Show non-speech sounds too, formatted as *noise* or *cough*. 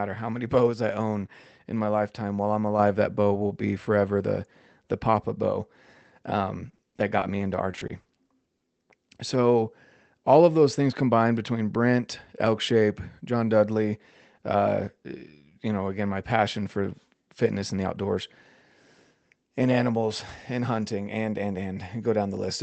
matter how many *laughs* bows I own in my lifetime, while I'm alive, that bow will be forever the, the Papa bow um, that got me into archery. So, all of those things combined between Brent, Elk Shape, John Dudley, uh, you know, again, my passion for fitness and the outdoors and animals and hunting and, and, and, go down the list.